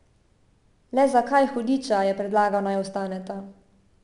Le zakaj, hudiča, je predlagal, naj vstaneta?